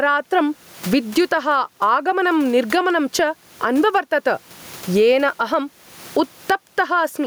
आरात्रं विद्युतः आगमनं निर्गमनं च अन्ववर्तत, येन अहम् उत्तप्तः अस्मि।